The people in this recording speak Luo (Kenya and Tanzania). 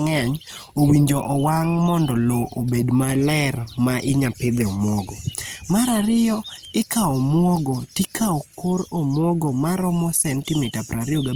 mang'eny owinjo owang' mondo lowo obed maler ma inyalo pidhie omuogo. Mar ariyo ikawo omuogo to ikawo kor omuogo maromo sentimita piero ariy ga